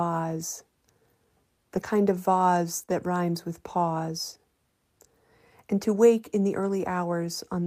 vase, the kind of vase that rhymes with pause, and to wake in the early hours on